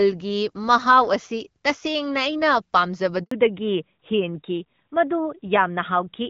ꯄꯣꯡꯒꯜꯒꯤ ꯃꯍꯥꯎ ꯑꯁꯤ ꯇꯁꯦꯡꯅ ꯑꯩꯅ ꯄꯥꯝꯖꯕꯗꯨꯗꯒꯤ ꯍꯦꯟꯈꯤ꯫ ꯃꯗꯨ ꯌꯥꯝꯅ ꯍꯥꯎꯈꯤ꯫